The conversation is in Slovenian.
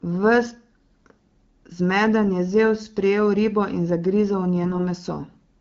Ves zmeden je Zevs prijel ribo in zagrizel v njeno meso.